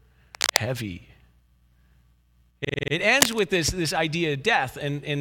heavy it ends with this, this idea of death, and, and